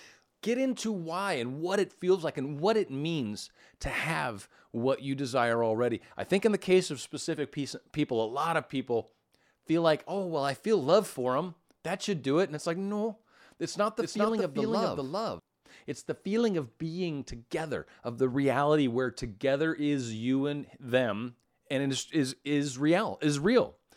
Get into why and what it feels like and what it means to have what you desire already. I think in the case of specific piece- people, a lot of people feel like, oh, well, I feel love for them. That should do it. And it's like, no, it's not the feeling of the love. It's the feeling of being together, of the reality where together is you and them, and it is, is, is real, is real.